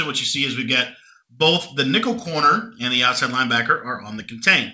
what you see is we get both the nickel corner and the outside linebacker are on the contain.